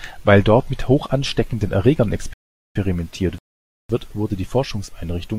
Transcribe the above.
Weil dort mit hochansteckenden Erregern experimentiert wird, wurde die Forschungseinrichtung